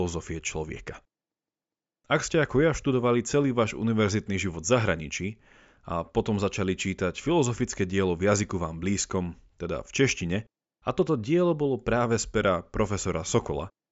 filozofie človeka. Ak ste ako ja študovali celý váš univerzitný život v zahraničí a potom začali čítať filozofické dielo v jazyku vám blízkom, teda v češtine, a toto dielo bolo práve z pera profesora Sokola,